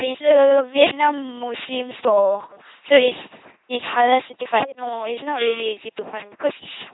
is a Vietnam Muslim store so is is Halal certified no is not really easy to find because is